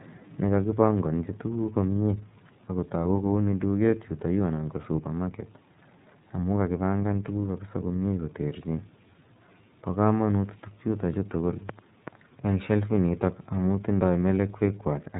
ne kakipanganchi tuguk komye. Ako tagu kole uni duket yutayu anan ko (supermarket amu kakipangan tuguk kapisa komye koterchin. Pa kamanut tugchutachu tugul eng' shelfinitok amu tindai melekwekwak